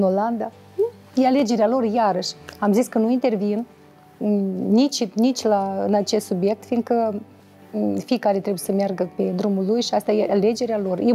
Olanda. E alegerea lor iarăși. Am zis că nu intervin mm, nici, nici la, în acest subiect, fiindcă Mm. fiecare trebuie să meargă pe drumul lui și asta e alegerea lor. E